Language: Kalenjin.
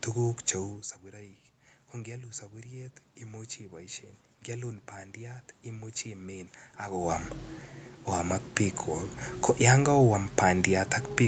cheu saburoik ko ngyolun saburiet imuch imuch ibaishen imuchi imin akoam ak bik Kwok yon karoam bandiat ak bik